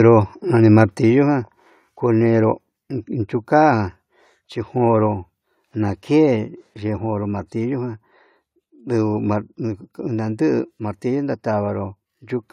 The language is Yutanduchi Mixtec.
nani martillo ján, kunero chuka tekonro nake chekoro martillo ján, ndeguu nanduu martillo nantangaro yuka